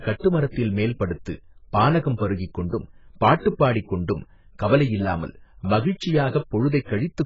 கட்டுமரத்தில் மேல் படுத்து பானகம் பருகிக் கொண்டும் பாட்டுப் பாடிக் கொண்டும் கவலையில்லாமல் மகிழ்ச்சியாகப் பொழுதைக் கழித்துக்